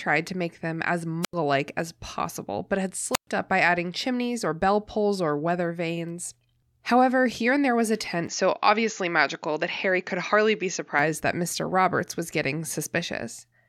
tried to make them as muggle like as possible, but had slipped up by adding chimneys or bell pulls or weather vanes. However, here and there was a tent so obviously magical that Harry could hardly be surprised that Mr. Roberts was getting suspicious.